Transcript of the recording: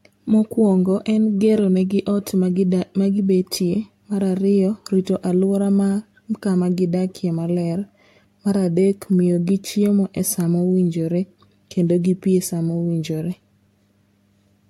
Mokuongo en gero negi ot magidak magibetie. Mar ariyo, rito aluora mar kama gidakie maler. Mar adek, miyogi chiemo esa mowinjore, kendo gi pi esa mowinjore.